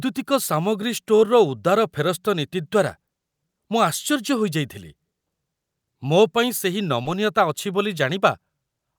ବୈଦ୍ୟୁତିକ ସାମଗ୍ରୀ ଷ୍ଟୋର୍‌ର ଉଦାର ଫେରସ୍ତ ନୀତି ଦ୍ୱାରା ମୁଁ ଆଶ୍ଚର୍ଯ୍ୟ ହୋଇଯାଇଥିଲି, ମୋ ପାଇଁ ସେହି ନମନୀୟତା ଅଛି ବୋଲି ଜାଣିବା